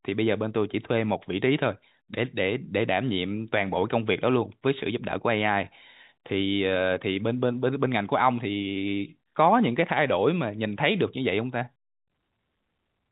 thì bây giờ bên tôi chỉ thuê một vị trí thôi để để để đảm nhiệm toàn bộ công việc đó luôn với sự giúp đỡ của AI thì ờ, thì bên bên bên bên ngành của ông thì có những cái thay đổi mà nhìn thấy được như vậy không ta